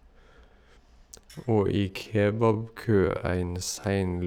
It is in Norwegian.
Og i kebabkø ein sein